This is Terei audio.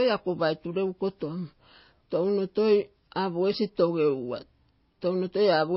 toi kagu opai turegu kotom. Touno toi apagesi togeugua. Touno ta apoc